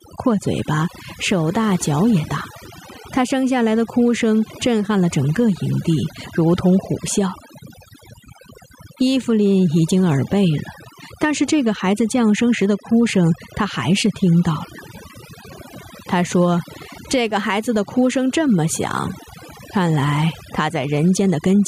阔嘴巴，手大脚也大。他生下来的哭声震撼了整个营地，如同虎啸。伊芙琳已经耳背了，但是这个孩子降生时的哭声，他还是听到了。他说：“这个孩子的哭声这么响，看来他在人间的根